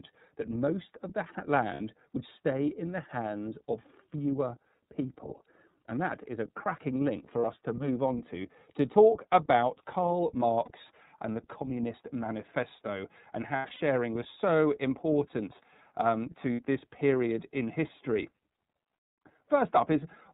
that most of the land would stay in the hands of fewer people. And that is a cracking link for us to move on to to talk about Karl Marx and the Communist Manifesto and how sharing was so important um, to this period in history. First up is